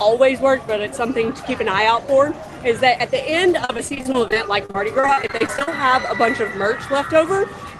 always work, but it's something to keep an eye out for is that at the end of a seasonal event like Mardi Gras, if they still have a bunch of merch left over,